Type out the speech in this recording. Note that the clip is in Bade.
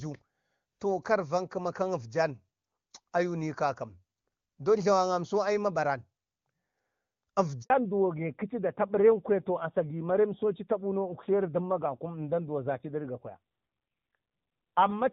ju. To karvan kəman kan efjan ayu nika kam. Dən jlawaamso ayu mabarən. Efjan duwo gaikici aci datapi ren to asagi ma remso uktleri dumma gakum aga kum, əmdan duwon zachi dəɗga kwaya. Amma aci